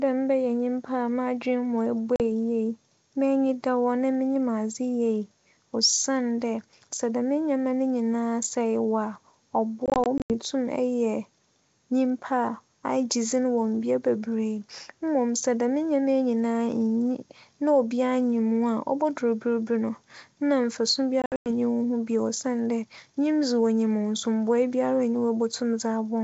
dɛ mebɛyɛ nyimpa a m'adwen mu ebue yie, m'enyi da hͻ na minyim adze yie osiandɛ, sɛ dɛm ndzɛmba yi nyinara ewͻ a, ͻboa wo ma eyɛ nyimpa a agye dzin wͻ mbea beberee mbom sɛ dɛm ndzɛmba yi nyinara nnyi na obiara nyim wo a, obodur ber bi no nna mfaso biara nnyi wo ho bio osiandɛ nyim dze wonyim wo eso mboa biara nnyi hͻ a wobotum dze aboa